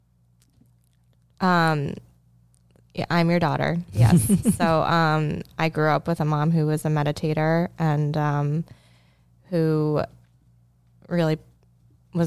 um, I'm your daughter. Yes. so um, I grew up with a mom who was a meditator and um, who really was